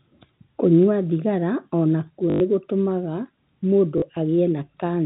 Kũnyua thigara o nakuo nĩ gũtũmaga mũndũ agĩe na kanca